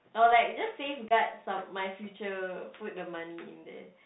or like just safeguard some my future put the money in there